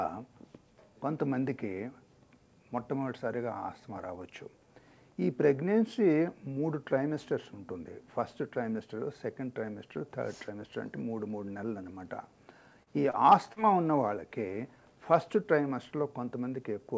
కొంతమందికి మొట్టమొదటిసారిగా ఆస్తమా రావచ్చు ఈ ప్రెగ్నెన్సీ మూడు ట్రైమిస్టర్స్ ఉంటుంది first trimester second trimester third trimester అంటే మూడు మూడు నెలలు అనమాట ఈ ఆస్తమా ఉన్న వాళ్ళకి ఫస్ట్ ట్రైమస్టర్లో కొంతమందికి ఎక్కువ